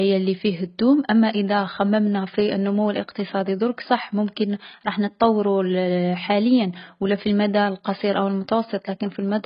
لي فيه دوم. أما إذا خممنا في النمو الاقتصادي ضرك، صح ممكن رح نطوّرو حاليا و لا في المدى القصير أو المتوسط لاكن في المدى